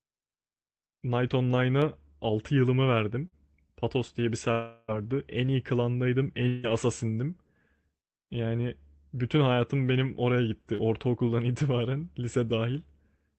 Knight Online'a 6 yılımı verdim. Patos diye bir server vardı. En iyi klandaydım, en assassin'dim. Yani bütün hayatım benim oraya gitti. Ortaokuldan itibaren, lise dahil.